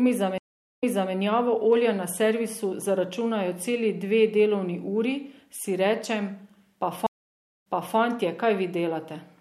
mi za menjavo olja na servisu zaračunajo celi dve delovni uri, si rečem, pa fantje, kaj vi delate.